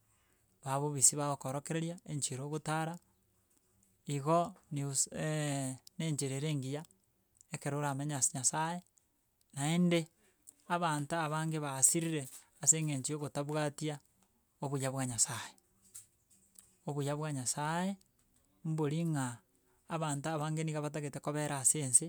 babobisi bagokoorokereria enchera ogotara, igo news na enchera ere engiya, ekero oramenye ase nyasaye. Naende abanto abange basirire ase eng'encho ya gotabwatia obuya bwa nyasaye, obuya bwa nyasae, mbori ng'a abanto abange niga batagete kobera ase ense,